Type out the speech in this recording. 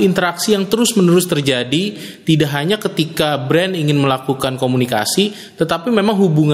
interaksi yang terus-menerus terjadi, tidak hanya ketika brand ingin melakukan komunikasi, tetapi memang hubungannya